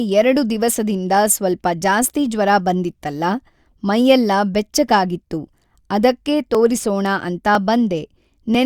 ಎರಡು ದಿವಸದಿಂದ ಸ್ವಲ್ಪ ಜಾಸ್ತಿ ಜ್ವರ ಬಂದಿತ್ತಲ್ಲ ಮೈಯೆಲ್ಲ ಬೆಚ್ಚಗಾಗಿತ್ತು ಅದಕ್ಕೆ ತೋರಿಸೋಣ ಅಂತ ಬಂದೆ